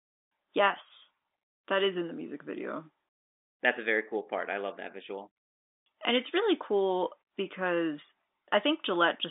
Yes, that is in the music video. That's a very cool part. I love that visual. And it's really cool because I think Gillette just